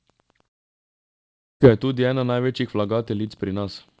Nemčija je tudi ena največjih vlagateljic pri nas.